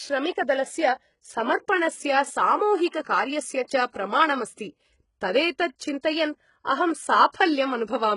कृषिश्रमिकदलस्य समर्पणस्य सामूहिककार्यस्य च प्रमाणम् अस्ति। तदेतत् चिन्तयन् अहं साफल्यम् अनुभवामि।